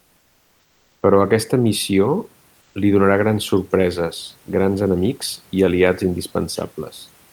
Però aquesta missió li donarà grans sorpreses, grans enemics i aliats indispensables.